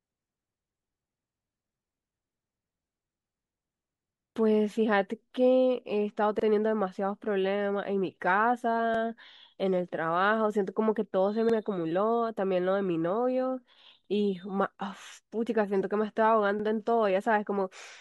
Pues fíjate que he estado teniendo demasiados problemas en mi casa, en el trabajo, siento como que todo se me acumuló, también lo de mi novio, y ma- uf, puchica, siento que me estoy ahogando en todo, ya sabes, como